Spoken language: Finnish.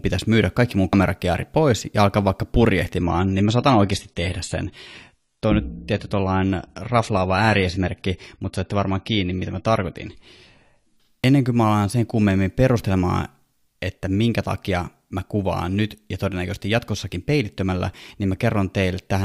pitäisi myydä kaikki mun kamerakiari pois ja alkaa vaikka purjehtimaan, niin mä saatan oikeasti tehdä sen. Toi on nyt tietty tuollainen raflaava ääriesimerkki, mutta sä ette varmaan kiinni, mitä mä tarkoitin. Ennen kuin mä alan sen kummemmin perustelemaan, että minkä takia mä kuvaan nyt ja todennäköisesti jatkossakin peilittömällä, niin mä kerron teille tähän